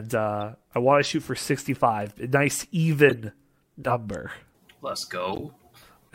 uh, I want to shoot for 65. A nice even number. Let's go.